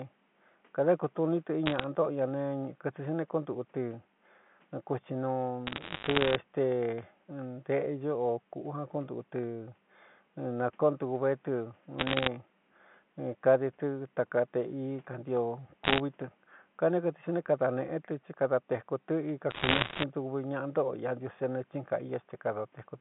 kadá kutuní tɨ í ñāꞌa ntóꞌo ñaekɨtɨ sa ne kúntuꞌu tɨ kutsi nuu tɨ éste nteꞌñó o kūꞌu jan kúntuꞌu tɨ nākóontuvé tɨ un ne kadi tɨ takaa te ī kantio kuví tɨ kané kɨtɨ sa né kada nēꞌe tɨ tsí kada teku tɨ i kakuñathin duvi ñaꞌa ntóꞌo iꞌa ntiusé ne chín kaꞌa i este kada teku